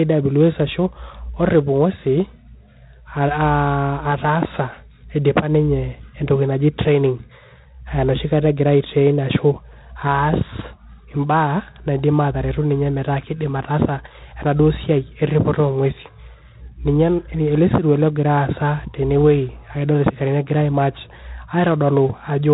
KWS ashu orrip ingwesi aa ataasa indipa ninye entoki naji training enoshi kata egira ai train ashu aas imbaa naidim ataretu ninye metaa kidim ataasa enaduoo siai eripoto oongwesi. ninye osirua ogira aasa tenewuei naa idol isikarini egira ae march aitodolu ajo